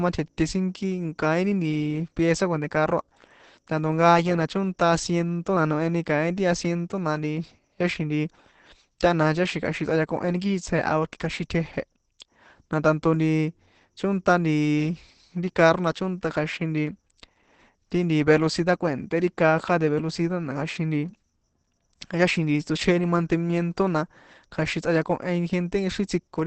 nomá tjeté sínkí kaín ri pieza kuènté carro a tanto nkaya na chónta asiento a na noehni kaín ti asiento na ticháxin nti tána ticháxi̱n kja̱xin tsꞌayakoheni kii tsjeje̱ha porque kja̱xin tjeje̱ na tanto nti chónta nti ri carro na chónta kja̱xin nti ti nti velocidad kue̱nté ri caja de velocidad na kja̱xin nti ticháxi̱n nti tsochjeheni mantenimiento na kja̱xin tsꞌayakohen gente nkexrín tsjiko